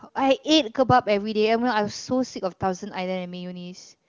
I ate kebab everyday I was so sick of thousand-island and mayonnaise